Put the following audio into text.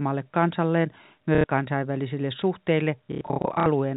omalle kansalleen, myös kansainvälisille suhteille ja koko alueen